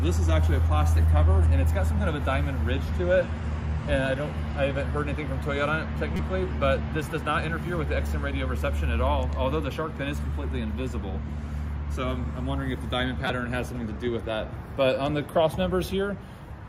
this is actually a plastic cover, and it's got some kind of a diamond ridge to it. And I don't, I haven't heard anything from Toyota on it technically, but this does not interfere with the XM radio reception at all, although the shark fin is completely invisible. So I'm, I'm wondering if the diamond pattern has something to do with that. But on the cross members here,